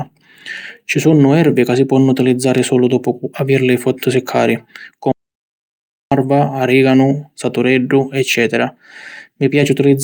Ci sunnu ervi ca si ponnu utilizzari sulu doppu avirli fattu siccari comu Marva, Ariganu, Satureddu, eccetera. Mi piaci utilizzari